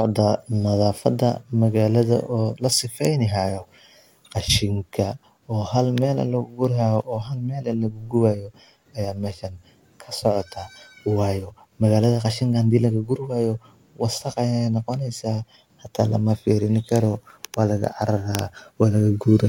socda nadaafada magaalada oo la sifaynihayo, qashinka oo hal meel loogu gurayo, oo hal meel loogu guayo ayaa macan ka socota. Waayo, magaalada qashinka aan di lagagu gurigayo. Wa sakh ayay naqooneysa hata lama fiirin karo, waa laga araraha, waa laga guuraha.